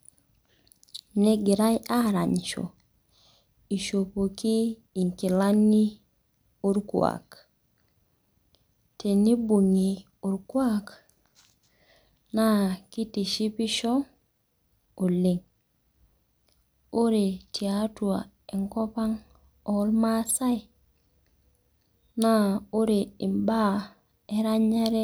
negirai aranyisho, eishopoki inkilani olkuak. Teneibung'i olkuak naa keitishipisho oleng'. Ore tiatua enkop ang' oolmaasai naa ore imbaa eranyare,